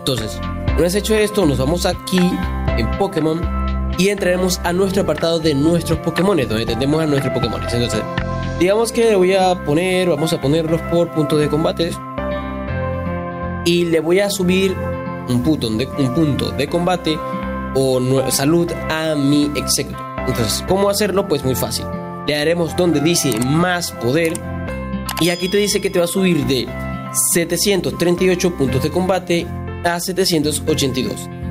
Entonces, una vez hecho esto nos vamos aquí en Pokémon y entraremos a nuestro apartado de nuestros Pokémon, donde tendremos a nuestros Pokémon. Entonces, digamos que voy a poner, vamos a ponerlos por puntos de combate y le voy a subir un punto de, un punto de combate o salud a mi Executor. Entonces, ¿cómo hacerlo? Pues muy fácil. Le daremos donde dice más poder. Y aquí te dice que te va a subir de 738 puntos de combate a 782.